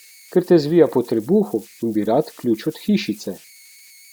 ker te zvija po trebuhu in bi rad ključ od hišice.